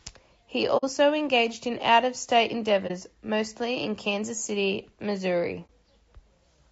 He also engaged in out-of-state endeavors, mostly in Kansas City, Missouri.